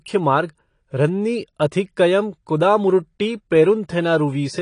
मार्ग रन्नी अथिक्कयम कुदामुरुट्टी पेरूनथेनारूवी